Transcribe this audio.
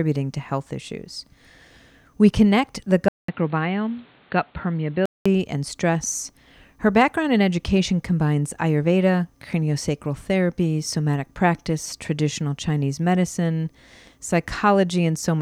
to health issues. We connect the gut microbiome, gut permeability, and stress her background in education combines Ayurveda, craniosacral therapy, somatic practice, traditional Chinese medicine, psychology, and so